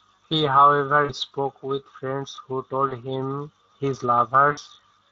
He, however, spoke with friends who told him his lover's